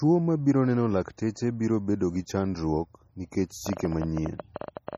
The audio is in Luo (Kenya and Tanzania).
ma biro neno lakteche biro bedo gi chandruok nikech chike manyien.